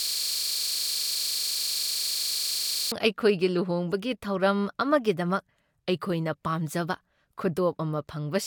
ꯅꯨꯡꯁꯤꯟꯅꯕꯒꯤ ꯑꯩꯈꯣꯏꯒꯤ ꯂꯨꯍꯣꯡꯕꯒꯤ ꯊꯧꯔꯝ ꯑꯃꯒꯤꯗꯃꯛ ꯑꯩꯈꯣꯏꯅ ꯄꯥꯝꯖꯕ ꯈꯨꯗꯣꯞ ꯑꯃ ꯐꯪꯕꯁꯤꯗ